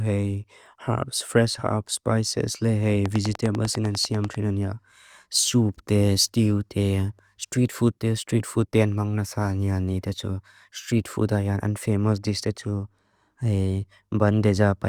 hei, herbs, fresh herbs, spices le hei, vegetables inan siam prae na nia, soup te, stew te, street food te, street food ten mang na saa nia ni da tsu, street food aya, and famous dis da tsu hei, bandeja